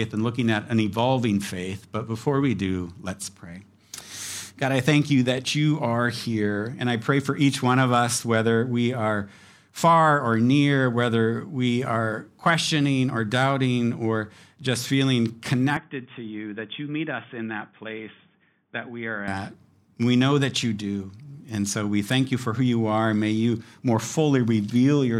and looking at an evolving faith. But before we do, let's pray. God, I thank you that you are here. And I pray for each one of us, whether we are far or near, whether we are questioning or doubting or just feeling connected to you, that you meet us in that place that we are at. We know that you do. And so we thank you for who you are. May you more fully reveal